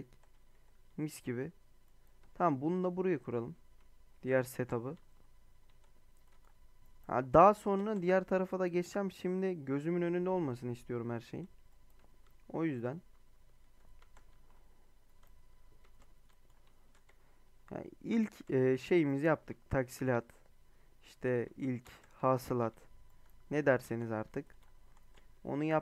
Mis gibi. Tamam bunu da buraya kuralım. Diğer setup'ı. Daha sonra diğer tarafa da geçeceğim. Şimdi gözümün önünde olmasını istiyorum her şeyin. O yüzden... Yani ilk e, şeyimizi yaptık. Taksilat. İşte ilk hasılat. Ne derseniz artık. Onu